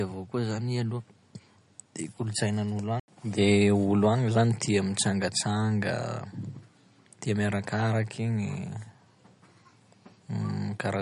avao koa zany i aloha de kolotsainan'olo an- de olo agny zany tia mitsangatsanga, tia miarakaraky igny, karaha